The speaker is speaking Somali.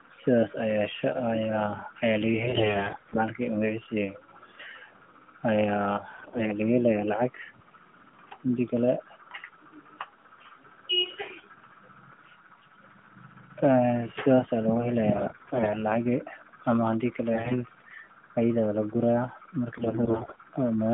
saas ayaa lacag looga helaa. Waa la geyn karaa magaalada, dadka ayaa laga gadaa. Waxa laga helaa lacag, lacagtana lagu aburaa ama